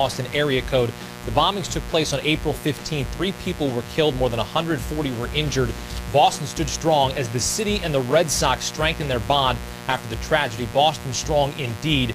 Boston area code. The bombings took place on April 15. Three people were killed, more than 140 were injured. Boston stood strong as the city and the Red Sox strengthened their bond after the tragedy. Boston strong indeed.